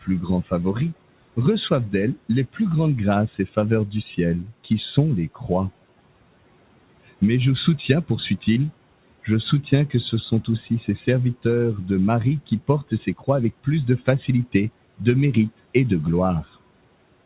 plus grands favoris, reçoivent d'elle les plus grandes grâces et faveurs du ciel, qui sont les croix. Mais je soutiens, poursuit-il, je soutiens que ce sont aussi ces serviteurs de Marie qui portent ces croix avec plus de facilité, de mérite et de gloire.